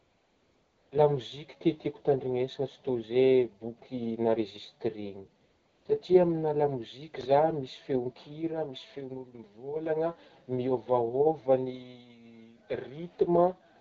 lamoziky tiatiako tandregnesagna tsy tô zey boky nenregistregna satria aminah lamoziky zah misy feon-kira ,misy feon'olo mivôlagna mihôvahôva ny ritma,